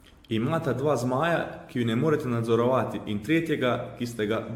Imate dva zmaja, ki ju ne morete nadzorovati, in tretjega, ki ste ga